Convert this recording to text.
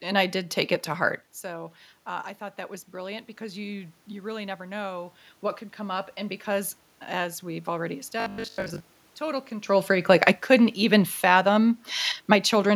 and I did take it to heart. So uh, I thought that was brilliant because you you really never know what could come up, and because as we've already established, I was a total control freak. Like I couldn't even fathom my children